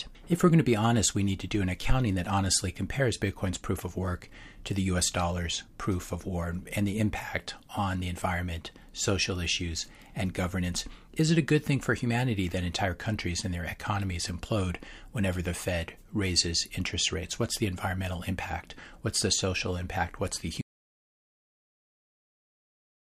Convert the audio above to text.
If we're going to be honest, we need to do an accounting that honestly compares Bitcoin's proof of work to the US dollar's proof of war and the impact on the environment, social issues, and governance. Is it a good thing for humanity that entire countries and their economies implode whenever the Fed raises interest rates? What's the environmental impact? What's the social impact? What's the human